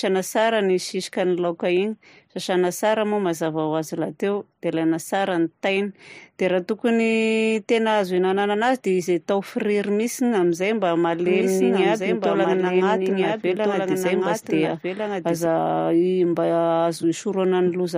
tsara ny sisikan'ny laoka iny, sasana tsara moa mazava ho azy rahateo, dia alana tsara ny tainy. Dia raha tokony tena azo ihinana azy dia izy atao friry mihitsy amin'izay mba malemin'igny aby ny taolagna any agnatiny na avelana. Dia izay mba tsy dia a aza i mba a azo hisorohana ny loza